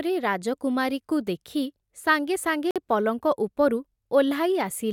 ରାଜକୁମାରୀକୁ ଦେଖି, ସାଙ୍ଗେ ସାଙ୍ଗେ ପଲଙ୍କ ଉପରୁ ଓହ୍ଲାଇ ଆସିଲା